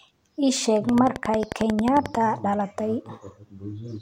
ii sheeg markay kenyatta dhalatay